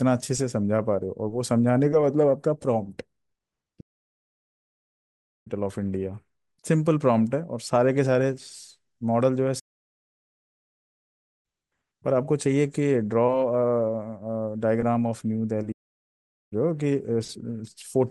अच्छे से समझा पा रहे हो और वो समझाने का मतलब आपका prompt capital of India simple prompt है और सारे के सारे मॉडल जो है पर आपको चाहिए कि draw diagram of New Delhi रहे हो कि फोर्टीन